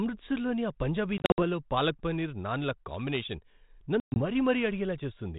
అమృత్సర్లోని ఆ పంజాబీ దాబాలో పాలక్ పనీర్, నాన్ల కాంబినేషన్ నన్ను మరీ మరీ అడిగేలా చేస్తుంది.